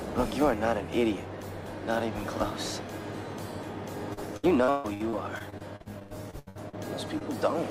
Look, you are not an idiot. Not even close. You know who you are. Most people don't,